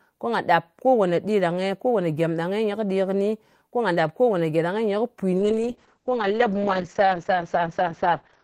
Ko ngà ɗap ko wane ɗe ɗange. Ko wane gyem ɗange ɓe nyɨ kɨ ɗe kɨni. Ko ngà ɗàp, ko wane gyem ɗange ɓe nyɨ kɨ pwìn kɨni. Ko ngà lep mwa nsàr, nsàr, nsàr, nsàr, nsàr.